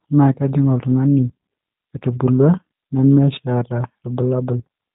naa kejing oltungani etubulua nemesh eeta irbulabol